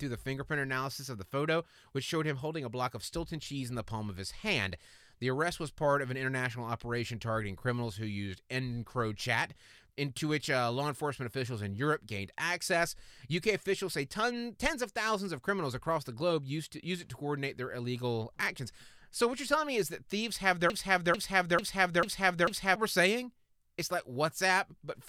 through the fingerprint analysis of the photo, which showed him holding a block of Stilton cheese in the palm of his hand. The arrest was part of an international operation targeting criminals who used EncroChat, into which uh, law enforcement officials in Europe gained access. UK officials say ton, tens of thousands of criminals across the globe used to use it to coordinate their illegal actions. So what you're telling me is that thieves have their what we're saying? It's like WhatsApp, but